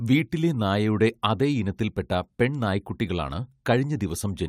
വീട്ടിലെ നായയുടെ അതേ ഇനത്തിൽപ്പെട്ട പെൺനായ്ക്കുട്ടികളാണ് കഴിഞ്ഞ ദിവസം